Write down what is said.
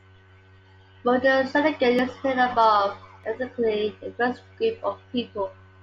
Modern Senegal is made up of an ethnically diverse group of people.